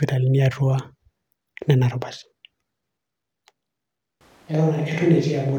sipitalini nena rubat. Eton etii abori